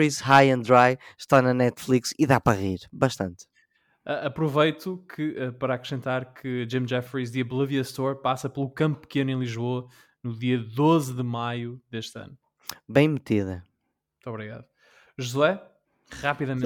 High and Dry, está na Netflix e dá para rir bastante. Uh, aproveito que, uh, para acrescentar que Jim Jeffries, The Oblivious Store, passa pelo Campo Pequeno em Lisboa no dia 12 de maio deste ano. Bem metida. Muito obrigado. José, rapidamente.